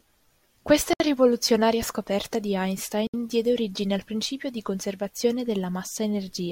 Questa rivoluzionaria scoperta di Einstein diede origine al principio di conservazione della massa-energia.